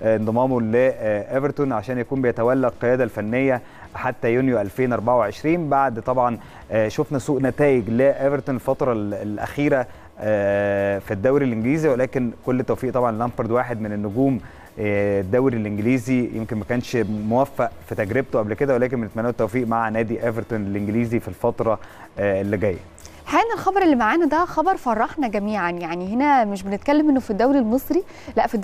آه، انضمامه لايفرتون عشان يكون بيتولى القياده الفنيه حتى يونيو 2024 بعد طبعا آه، شفنا سوء نتائج لايفرتون الفتره الاخيره في الدوري الانجليزي ولكن كل التوفيق طبعا لامبرد واحد من النجوم الدوري الانجليزي يمكن ما كانش موفق في تجربته قبل كده ولكن بنتمنى له التوفيق مع نادي ايفرتون الانجليزي في الفتره آه، اللي جايه حين الخبر اللي معانا ده خبر فرحنا جميعا يعني هنا مش بنتكلم انه في الدوري المصري لا في